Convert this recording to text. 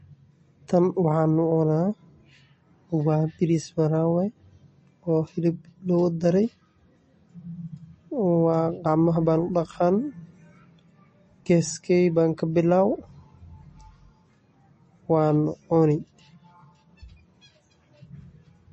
Kan waxaa lagu cuna waa baris maharage oo hilib lagu dare gacmaha ayan daqani geskeyda ayan kabilawi waa lacuni.